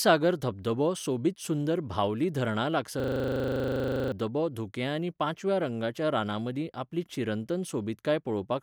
गिरिसागर धबधबो सोबीतसुंदर भावली धरणालागसारचो धबधबो धुकें आनी पांचव्या रंगाच्या रानांमदीं आपली चिरंतन सोबीतकाय पळोवपाक